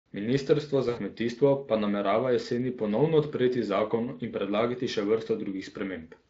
Ministrstvo za kmetijstvo pa namerava jeseni ponovno odpreti zakon in predlagati še vrsto drugih sprememb.